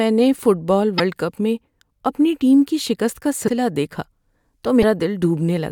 میں نے football world cup میں اپنی ٹیم کی شکست کا سلسلہ دیکھا تو میرا دل ڈوبنے لگا